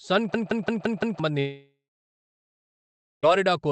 Sun Cruise సంబంధించి Florida